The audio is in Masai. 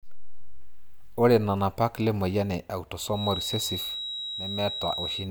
Ore nanapak lemoyian e autosomal recessive nemeta oshi